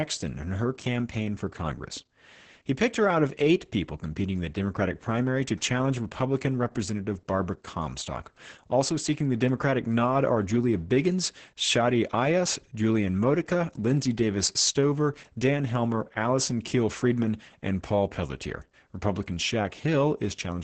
Wexton in her campaign for Congress. He picked her out of eight people competing in the Democratic primary to challenge Republican Representative Barbara Comstock. Also seeking the Democratic nod are Julia Biggins, Shadi Ayyas, Julien Modica, Lindsey Davis Stover, Dan Helmer, Alison Kiehl Friedman, and Paul Pelletier. Republican Shak Hill is challenging